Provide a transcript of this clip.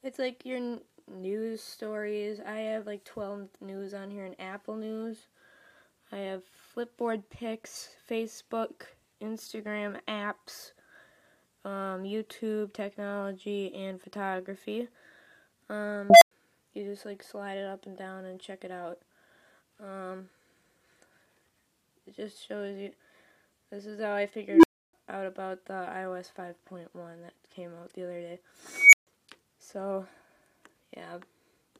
it's like your news stories. I have like 12 news on here and Apple News. I have Flipboard picks, Facebook, Instagram apps, um, YouTube, technology, and photography. Um, you just like slide it up and down and check it out. Um, it just shows you. This is how I figured out about the iOS 5.1 that came out the other day. So, yeah.